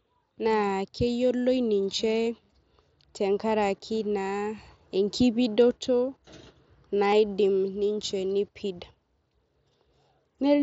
naa keyioloi ninche tenkaraki enkipidoto naidim ninche niipid